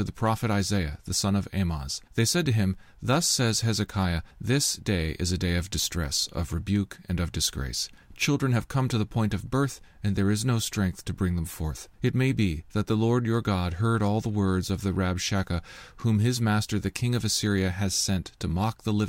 the prophet Isaiah, the son of Amoz. They said to him, Thus says Hezekiah, This day is a day of distress, of rebuke, and of disgrace. Children have come to the point of birth, and there is no strength to bring them forth. It may be that the Lord your God heard all the words of the Rabshakeh, whom his master the king of Assyria has sent to mock the